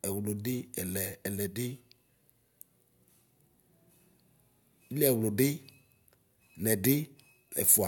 ɛwlʋdʋ, ɛlɛ, ɛlɛdʋ. iliɛwludʋ, nɛdi, ɛfua,